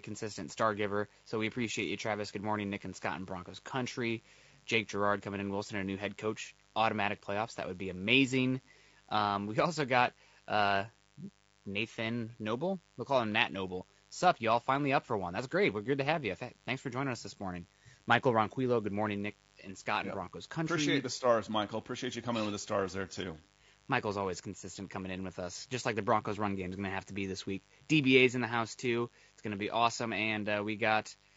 consistent star giver. So we appreciate you, Travis. Good morning, Nick and Scott in Broncos country. Jake Gerard coming in, Wilson, a new head coach, automatic playoffs. That would be amazing. Um, we also got uh Nathan Noble. We'll call him Nat Noble. Sup, y'all. Finally up for one. That's great. We're good to have you. Th- thanks for joining us this morning. Michael Ronquillo. Good morning, Nick and Scott yep. in Broncos country. Appreciate the stars, Michael. Appreciate you coming in with the stars there, too. Michael's always consistent coming in with us, just like the Broncos run game is going to have to be this week. DBA's in the house, too. It's going to be awesome. And uh, we got